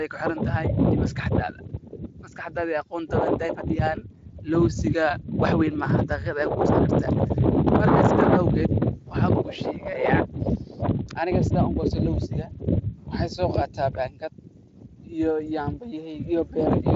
maskax taadaa. Habka goosashada lawska miyuu adag yahay maaha mid adag haddii aad fahanto sida loo sameeyo iyo qalabka loo baahan yahay, laakiin waxaa laga yaabaa